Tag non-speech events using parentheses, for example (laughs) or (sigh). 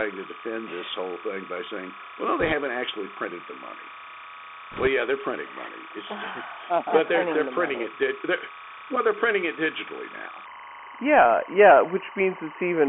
to defend this whole thing by saying, "Well, no, they haven't actually printed the money." Well, yeah, they're printing money, (laughs) but they're they're printing the it. Di- they're, well, they're printing it digitally now. Yeah, yeah, which means it's even